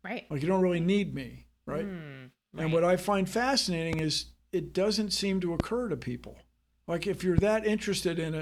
Right. Like you don't really need me, right? Mm, right? And what I find fascinating is it doesn't seem to occur to people. Like if you're that interested in